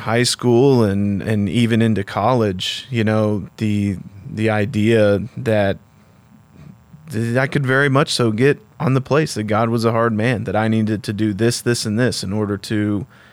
high school and and even into college, you know the the idea that I could very much so get on the place that God was a hard man, that I needed to do this, this, and this in order to